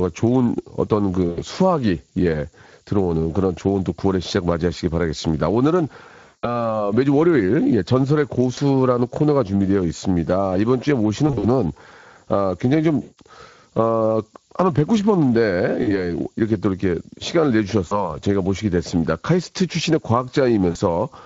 좋은 어떤 그 수학이, 예, 들어오는 그런 좋은 또 9월의 시작 맞이하시기 바라겠습니다. 오늘은, 아, 매주 월요일, 예, 전설의 고수라는 코너가 준비되어 있습니다. 이번 주에 모시는 분은, 아, 굉장히 좀, 어, 한번 뵙고 싶었는데 예, 이렇게 또 이렇게 시간을 내주셔서 저희가 모시게 됐습니다. 카이스트 출신의 과학자이면서